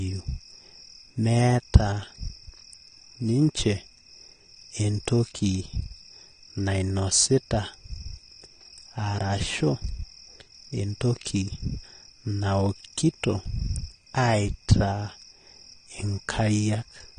meeta ninche entoki nainosita, arashu entoki naokito aitaa inkariak.